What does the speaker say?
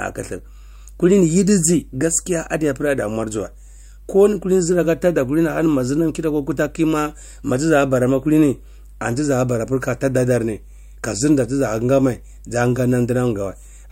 khitir kulini yidizi gaskiya iya adi a mur giwa ko eni kulini ahani zir aka tada ma zir nam kludi ma minamti zabara amma kulini anti za bar aka taradarai ka zirdeh tizan ga mai zadiya ga ndnam ga mai